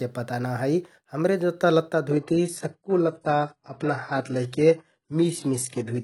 पता नाइ है । हमरे जत्ता लत्ता धुइति सक्कु लत्ता अपना हात लैके मिसमिसके